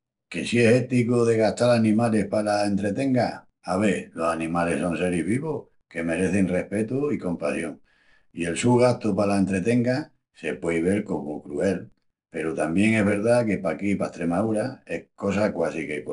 Que si es éticu de gastal animalis pala entretenga? Ave, los animalis son seris vivus que merecin respetu i compassión, i el su gastu pala entretenga se puei vel comu cruel peru tamién es verda que paquí pa Estremaúra es cosa quasi que